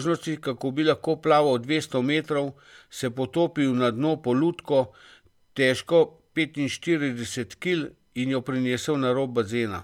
možnosti, kako bi lahko plaval dvesto metrov, se potopil na dno po lutko, težko petinštirideset kil, in jo prinesel na rob bazena.